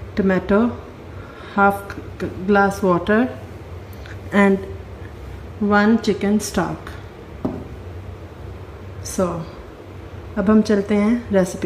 tomato half glass water and one chicken stock so अब हम चलते हैं रेसिपी